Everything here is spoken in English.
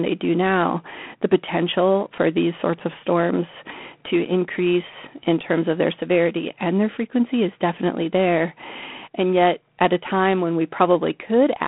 they do now, the potential for these sorts of storms to increase in terms of their severity and their frequency is definitely there. And yet, at a time when we probably could